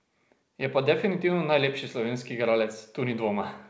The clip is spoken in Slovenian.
Je pa definitivno najlepši slovenski igralec, tu ni dvoma.